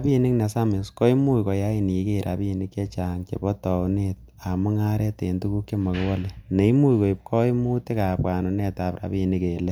rabinik ne samis, komuch koyain iger rabinik che chang chebo taunet ab mungaret en tuguk chemokiwole, neimuch koiib koimutik ab bwanunetab rabinik en